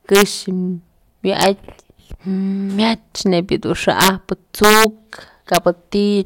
këxë wa'atyë myach neyb dun xa'ajpë t'suk kabë ti'i